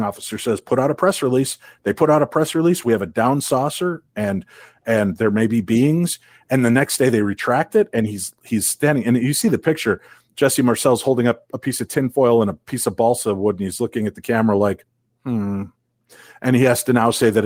officer says, Put out a press release. They put out a press release. We have a down saucer and and there may be beings. And the next day they retract it. And he's he's standing. And you see the picture. Jesse Marcel's holding up a piece of tinfoil and a piece of balsa wood, and he's looking at the camera like, hmm. And he has to now say that